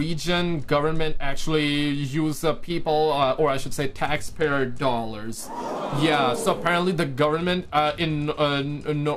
Norwegian government actually use uh, people, uh, or I should say taxpayer dollars. Yeah, so apparently the government uh, in uh, uh, Nor